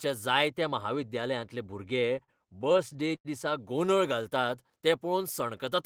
जायत्या म्हाविद्यालयांतले भुरगे बस डे दिसा गोंदळ घालतात तें पळोवन सणकता